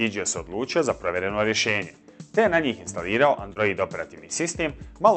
Prestigio se odlučio za provjereno rješenje, te je na njih instalirao Android operativni sistem, malo